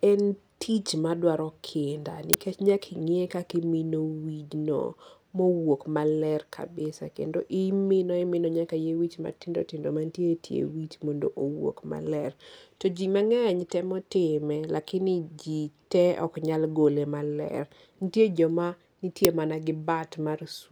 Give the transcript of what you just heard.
en tich madwaro kinda nikech nya ing'e kaka imino wijno ma owuog maler kabisa kendo imino imino nyak yie wich matindo tindo mantiere e tie wich mondo owuok maler to ji mang'eny temo time laikni ji te ok nyal gole maler nitie joma nitie mana gi bat mar